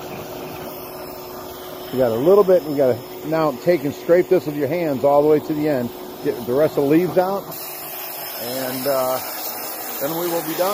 You got a little bit, and you got to now take and scrape this with your hands all the way to the end. Get the rest of the leaves out, and uh, then we will be done.